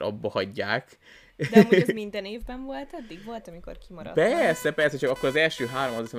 abba hagyják. De amúgy ez minden évben volt eddig? Volt, amikor kimaradt? Persze, persze, csak akkor az első három az hiszem,